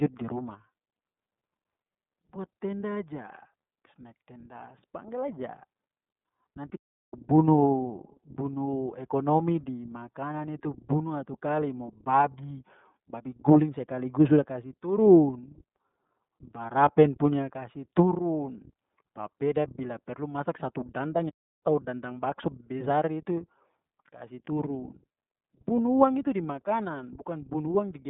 di rumah. Buat tenda aja. Kasi naik tenda, sepanggal aja. Nanti bunuh- bunuh ekonomi di makanan itu bunuh satu kali. Mo babi, babi guling sekaligus sudah kasi turun. Barapen punya kasi turun. Papeda bila perlu masak satu dandang tahu dandang bakso besar itu, kasi turun. Bunuh uang itu di makanan bukan bunuh uang di